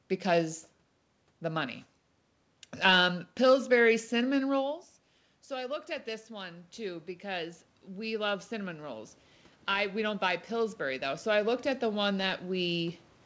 Because the money. Um, Pillsbury cinnamon rolls. So I looked at this one too because we love cinnamon rolls. I we don't buy Pillsbury though. So I looked at the one that we